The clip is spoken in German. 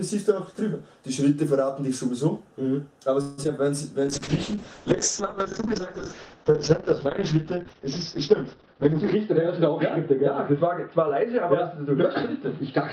siehst du auch drüber. Die Schritte verraten dich sowieso. Mhm. Aber sie, wenn, sie, wenn sie kriechen, letztes Mal, weil du gesagt hast, sind das meine Schritte, es, ist, es stimmt. Wenn du kriegst, dann hörst du auch ja, Schritte, gell? Ja, das war zwar leise, aber ja, du hörst Schritte. Ich dachte